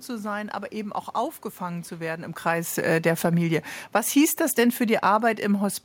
zu sein, aber eben auch aufgefangen zu werden im Kreis äh, der Familie. Was hieß das denn für die Arbeit im